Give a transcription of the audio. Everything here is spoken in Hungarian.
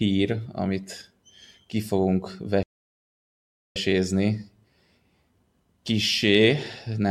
hír, amit ki fogunk vesézni, kisé, nem